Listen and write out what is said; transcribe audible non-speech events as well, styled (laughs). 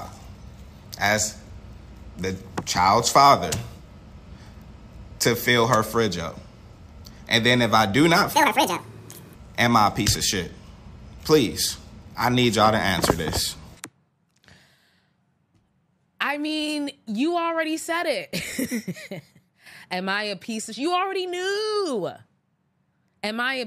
as the child's father? to fill her fridge up. And then if I do not fill her fridge up, am I a piece of shit? Please, I need y'all to answer this. I mean, you already said it. (laughs) am I a piece of You already knew. Am I a